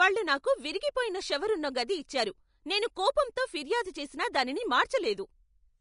వాళ్ళు నాకు విరిగిపోయిన షవర్ ఉన్న గది ఇచ్చారు, నేను కోపంతో ఫిర్యాదు చేసినా దానిని మార్చలేదు.